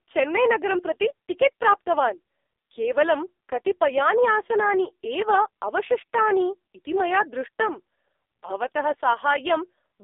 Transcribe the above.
चेन्नैनगरं प्रति टिकेट् प्राप्तवान्, केवलं कतिपयानि आसनानि एव अवशिष्टानि इति मया दृष्टम्, भवतः साहाय्यं